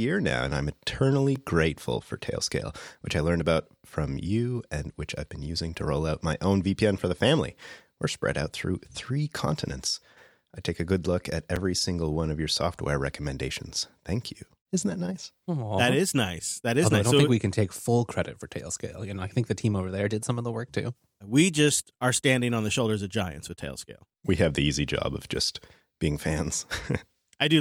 year now, and I'm eternally grateful for Tailscale, which I learned about from you and which I've been using to roll out my own VPN for the family. We're spread out through three continents. I take a good look at every single one of your software recommendations. Thank you. Isn't that nice? Aww. That is nice. That is Although nice. I don't so think we can take full credit for Tailscale. You know, I think the team over there did some of the work too. We just are standing on the shoulders of giants with Tailscale. We have the easy job of just being fans. I do